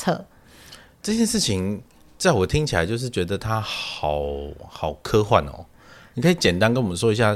测。这件事情在我听起来就是觉得它好好科幻哦。你可以简单跟我们说一下，